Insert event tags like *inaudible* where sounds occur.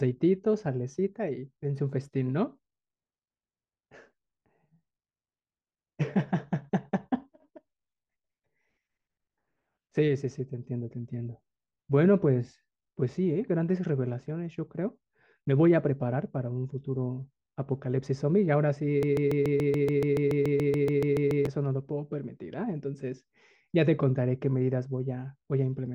aceitito, salecita y dense un festín, ¿no? *laughs* Sí, sí, sí, te entiendo, te entiendo. Bueno, pues, pues sí, ¿eh? Grandes revelaciones, yo creo. Me voy a preparar para un futuro apocalipsis zombie y ahora sí, eso no lo puedo permitir, ¿ah? Entonces, ya te contaré qué medidas voy a, voy a